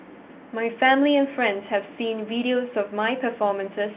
my family and friends have seen videos of my performances